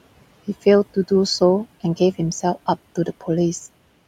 he failed to do so and gave himself up to the Police